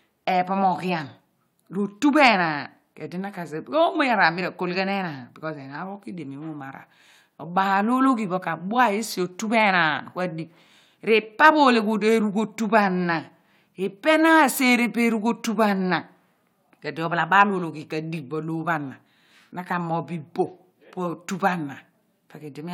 eephomoghian, ro tu pho enan bi ken self uomo pho iraar pho mi ba ko ighan enaan. Enaan pho ku odiemom omo pho araa obaialologhi pho ku adua esi enaan, rok pho enaan ku adigh ri pa pho ikoghi erugh otu pho ana, ipe pho na aseere bu erugh otu pho ana ku di iphala baal ologhi ka me diga bo loor pho ama na ka moogh bo iboh po otu pho am ipe kue di mi